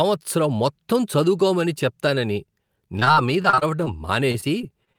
సంవత్సరం మొత్తం చదువుకోమని చెప్తానని నా మీద అరవడం మానేసి,